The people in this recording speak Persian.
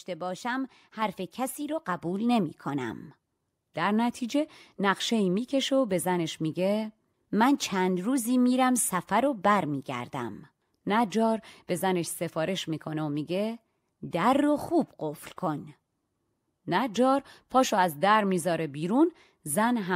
باشم حرف کسی رو قبول نمی کنم. در نتیجه نقشه ای میکشه و به زنش میگه من چند روزی میرم سفر و بر میگردم نجار به زنش سفارش میکنه و میگه در رو خوب قفل کن نجار پاشو از در میذاره بیرون زن